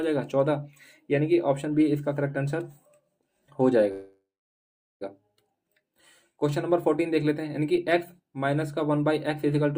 जाएगा चौदह यानी कि ऑप्शन बी इसका करेक्ट आंसर हो जाएगा क्वेश्चन नंबर फोर्टीन देख लेते हैं यानी कि एक्स माइनस का one by x is equal to